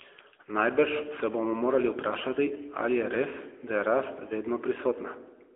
Najbrž se bomo morali vprašati, ali je res, da je rast vedno prisotna.